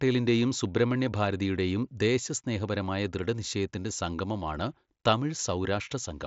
പട്ടേലിന്റെയും സുബ്രഹ്മണ്യ ഭാരതിയുടെയും ദേശസ്നേഹപരമായ ദൃഢനിശ്ചയത്തിന്റെ സംഗമമാണ് തമിഴ് സൗരാഷ്ട്ര സംഗമം